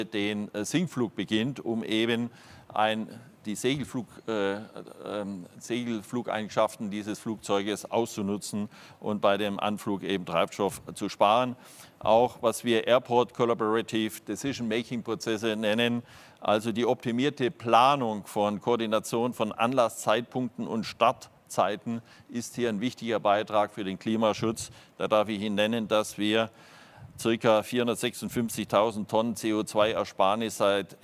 den äh, Sinkflug beginnt, um eben ein, die Segelflug, äh, äh, Segelflugeigenschaften dieses Flugzeuges auszunutzen und bei dem Anflug eben Treibstoff zu sparen. Auch was wir Airport Collaborative Decision Making Prozesse nennen, also die optimierte Planung von Koordination von Anlasszeitpunkten und Startzeiten ist hier ein wichtiger Beitrag für den Klimaschutz. Da darf ich Ihnen nennen, dass wir ca. 456.000 Tonnen CO2-Ersparnis seit